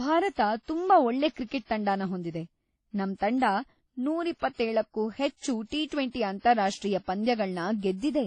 ಭಾರತ ತುಂಬಾ ಒಳ್ಳೆ ಕ್ರಿಕೆಟ್ ತಂಡನ ಹೊಂದಿದೆ. ನಮ್ ತಂಡ ನೂರ ಇಪ್ಪತ್ತೇಳಕ್ಕೂ ಹೆಚ್ಚು ಟಿ-ಟ್ವೆಂಟಿ ಅಂತಾರಾಷ್ಟ್ರೀಯ ಪಂದ್ಯಗಳ್ನ ಗೆದ್ದಿದೆ.